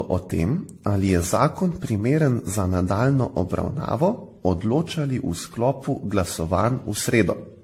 o tem, ali je zakon primeren za nadaljnjo obravnavo, odločali v sklopu glasovanj v sredo.